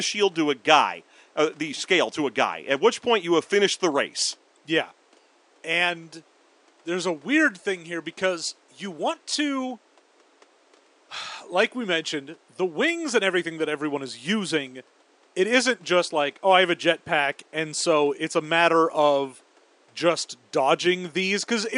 shield to a guy, uh, the scale to a guy, at which point you have finished the race. Yeah. And there's a weird thing here because you want to like we mentioned, the wings and everything that everyone is using it isn't just like, oh, I have a jetpack, and so it's a matter of just dodging these, because it